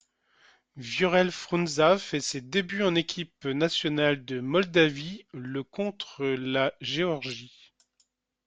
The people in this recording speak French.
Viorel Frunză fait ses débuts en équipe nationale de Moldavie le contre la Géorgie.